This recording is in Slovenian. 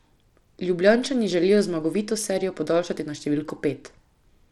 Ljubljančani želijo zmagovito serijo podaljšati na številko pet.